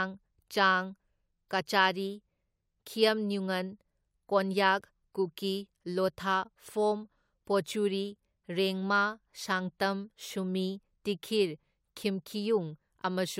ꯆꯥꯡ, ꯀꯆꯥꯔꯤ, ꯈꯤꯌꯝꯅꯤꯎꯉꯟ, ꯀꯣꯟꯌꯥꯛ, ꯀꯨꯀꯤ, ꯂꯣꯊꯥ, ꯐꯣꯝ, ꯄꯣꯆꯨꯔꯤ, ꯔꯦꯡꯃꯥ, ꯁꯥꯡꯇꯝ, ꯁꯨꯃꯤ, ꯇꯤꯈꯤꯔ, ꯌꯤꯝꯈꯤꯌꯨꯡ ꯑꯃꯁꯨꯡ